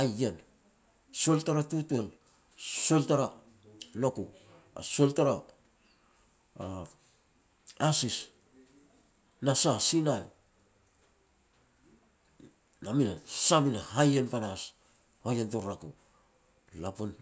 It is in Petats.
hai ien. Suel tara tutuel, suel tara noko, a suel tara asis, na sah sinai, na min sah na min hai ien panahas, hoien tur rako. Lapun,